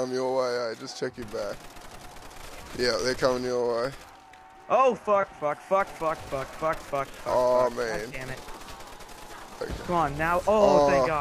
come your way. Eh? Just check your back. Yeah, they're coming your way. Oh fuck! Fuck! Fuck! Fuck! Fuck! Fuck! Fuck! Oh fuck, man! God damn it! Okay. Come on now. Oh, oh thank